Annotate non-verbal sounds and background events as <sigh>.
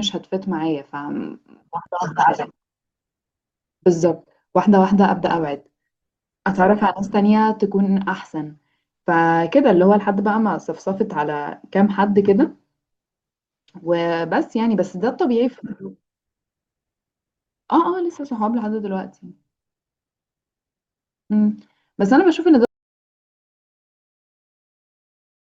مش هتفت معايا فابدا ابعد <laughs> بالظبط واحده واحده ابدا ابعد اتعرف على ناس تانية تكون احسن فكده اللي هو لحد بقى ما صفصفت على كام حد كده وبس يعني بس ده الطبيعي في اه اه لسه صحاب لحد دلوقتي مم. بس انا بشوف ان ده مش